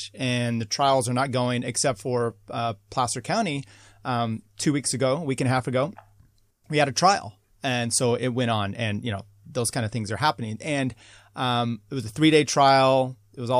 and the trials are not going except for uh, Placer County. Um, two weeks ago, a week and a half ago, we had a trial and so it went on, and you know those kind of things are happening. And um, it was a three day trial. It was all